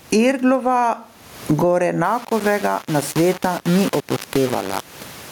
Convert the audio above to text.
Irglova Gorenakovega nasveta ni upoštevala.